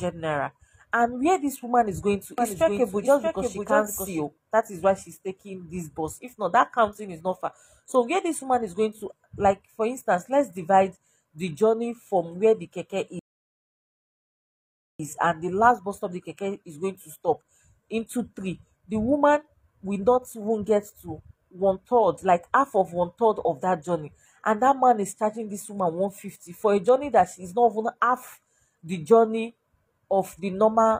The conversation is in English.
naira. And where this woman is going to is trackable just because she can't see you. Oh that is why she's taking this bus if not that counting is not far so where this woman is going to like for instance let's divide the journey from where the keke is and the last bus stop the keke is going to stop into three the woman will not even get to one third like half of one third of that journey and that man is charging this woman 150 for a journey that is not even half the journey of the normal